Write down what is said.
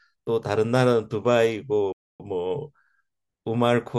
또 다른 나라는 두바이고 뭐 우말